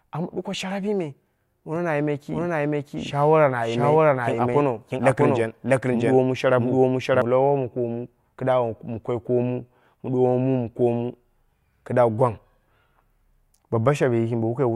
duko sharappi me, mono na aimai ki shawara na yimai gɨn apono lakɨrjen bomu ɗuwomu sharappu, mu lau woma koomu kɨdda mɨ koi koomu mu ɗuwomu mu ma koomu kɨdda gwang. Bo basha yiki bo woka